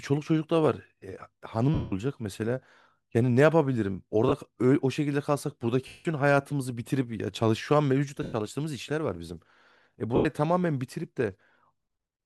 çoluk çocuk da var. E, hanım olacak mesela. Yani ne yapabilirim? Orada k- ö- o şekilde kalsak buradaki bütün hayatımızı bitirip ya çalış şu an mevcutta çalıştığımız işler var bizim. E, burayı tamamen bitirip de